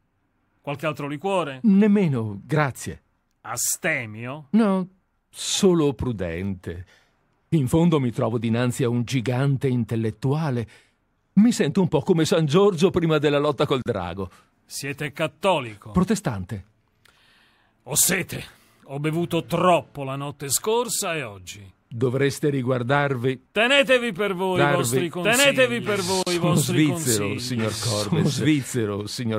Qualche altro liquore? Nemmeno, grazie. Astemio? No, solo prudente. In fondo mi trovo dinanzi a un gigante intellettuale. Mi sento un po' come San Giorgio prima della lotta col drago. Siete cattolico? Protestante. Ho sete. Ho bevuto troppo la notte scorsa e oggi. Dovreste riguardarvi. Tenetevi per voi i vostri consigli. Sono svizzero, signor Corbes.